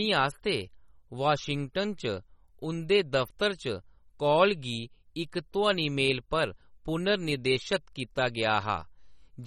आस्तै वाशिंगटन च उंʼदे दफतर च कॉल गी इक ध्वनि मेल पर पुनर्निर्देशत कीता गेआ हा